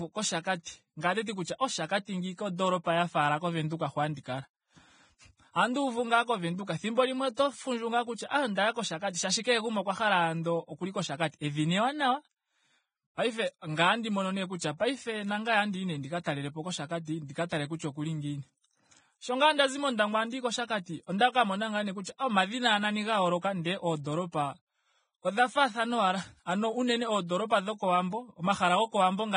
koshakati. ngame oteti kutya oshakati kaimba ondoolopa ngaashi ashike ko windhoek hu handi kala. Ohandi uvu ngaa ko windheok. Ethimbo limwe oto fundju ngaa kutya aeeye ondaya koshakati molwaashoka kehe gumwe okwa hala andola okuli koshakati. Edhina ewanawa. paife ngame otandi mono nee kutya paife nangame otandiyi nee ndi ka talelepo koshakati. ndi ka tale kutya okuli ngiini. Sho ngaa ndazi mondangwa etandiyi koshakati. ondaka mona ngaa nee kutya omadhina ashike nani ga yooloka ndele oondoolopa odha faathana owala. Ano unene oondolopa dhokowambo. omahala gokowambo ngo